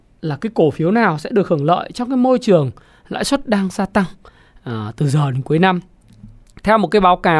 là cái cổ phiếu nào sẽ được hưởng lợi trong cái môi trường lãi suất đang gia tăng à, từ giờ đến cuối năm. Theo một cái báo cáo